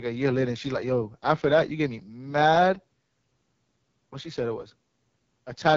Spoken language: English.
a year later, and she's like, "Yo, after that, you gave me mad." What she said it was attachment